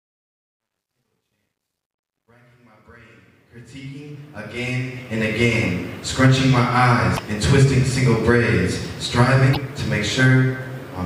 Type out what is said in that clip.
not a single chance racking my brain, critiquing again and again, scrunching my eyes and twisting single braids, striving to make sure my